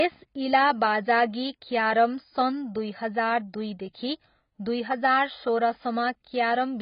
S Ilavazhagi carrom सन् दुई हजार दुईदेखि दुई हजार सोह्रसम्म क्यारम